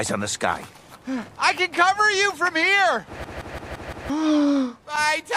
eyes on the sky. I can cover you from here! Bye,